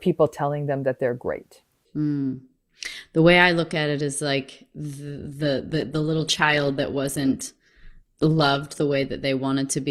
people telling them that they're great. Mm. The way I look at it is like the, the, the the little child that wasn't loved the way that they wanted to be